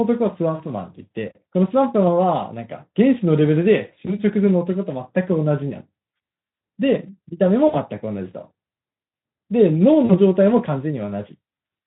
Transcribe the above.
男はスワプマンって言って、このスワンプマンは、なんか、原子のレベルで死直前の男と全く同じになる。で、見た目も全く同じと。で、脳の状態も完全に同じ。